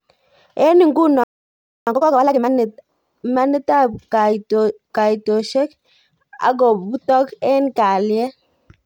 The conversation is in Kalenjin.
En nguno ko kokowalak imanit ab kaotisiet ak kobutok en kalyet